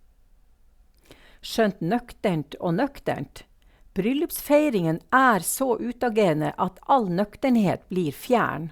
Skjønt nøkternt og nøkternt - bryllupsfeiringen er så utagerende at all nøkternhet blir fjern.